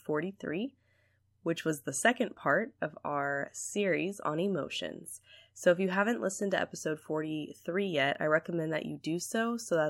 43, which was the second part of our series on emotions. So, if you haven't listened to episode 43 yet, I recommend that you do so so that